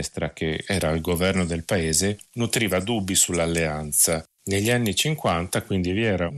che era al governo del paese, nutriva dubbi sull'alleanza. Negli anni 50 quindi vi era un